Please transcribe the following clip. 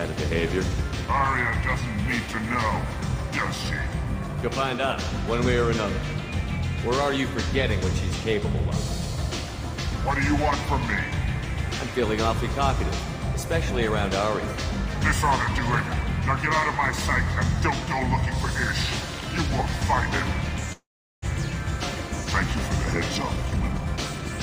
kind of behavior. Aria doesn't need to know, does she? You'll find out, one way or another. Or are you forgetting what she's capable of? What do you want from me? I'm feeling awfully talkative, especially around Aria this ought to do it. Now get out of my sight and don't go looking for Ish. You won't find him. Thank you for the heads up, human.